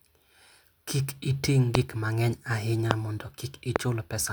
Kik iting' gik mang'eny ahinya mondo kik ichul pesa